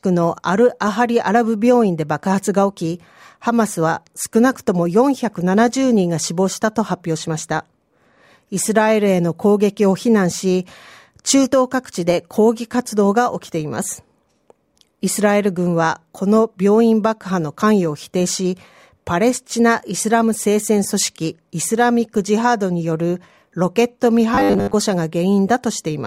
区のアル・アハリ・アラブ病院で爆発が起き、ハマスは少なくとも470人が死亡したと発表しました。イスラエルへの攻撃を非難し、中東各地で抗議活動が起きています。イスラエル軍はこの病院爆破の関与を否定し、パレスチナ・イスラム聖戦組織イスラミック・ジハードによるロケットミハイルの誤射が原因だとしていま